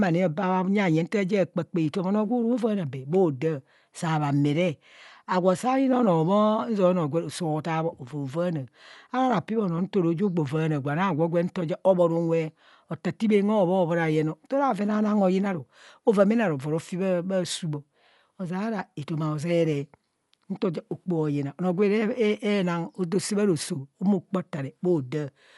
ma ni bha nya nyeng nta ja bha kpa hithom, onoo gwo vaana bee, bhoo da. Saa bha meere. Agwo saayina onoo bhọọ, nzia onvo gwe tre osaa taa bho ogbo vaana, arara pir anoo nto jo gbo vaana gwan agwo gwen, obhora unwe otaa taa inmbhin hoobho, hobho rayen, nto ra bhoven aonang hoyina aru ovaa mene aru oroti bha suubho ozeara etoma ozeree nto ja okpoho hoyina, onoo gwe re nang odo saa bha roso mo do kpaa ota re bhoda